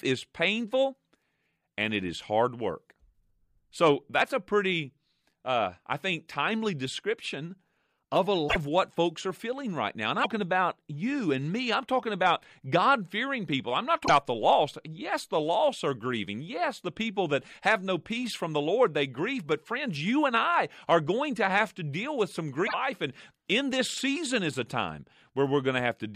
is painful and it is hard work. So that's a pretty, uh, I think, timely description of a lot of what folks are feeling right now. And I'm talking about you and me. I'm talking about God fearing people. I'm not about the lost. Yes, the lost are grieving. Yes, the people that have no peace from the Lord, they grieve. But friends, you and I are going to have to deal with some grief life. And in this season is a time where we're going to have to